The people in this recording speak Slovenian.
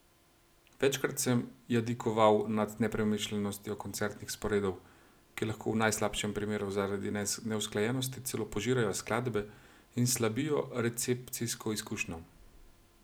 Večkrat sem jadikoval nad nepremišljenostjo koncertnih sporedov, ki lahko v najslabšem primeru zaradi neusklajenosti celo požirajo skladbe in slabijo recepcijsko izkušnjo.